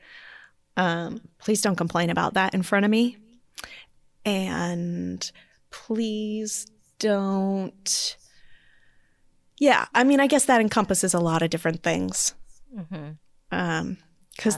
um, please don't complain about that in front of me. And please don't. Yeah, I mean, I guess that encompasses a lot of different things. Because mm-hmm. um,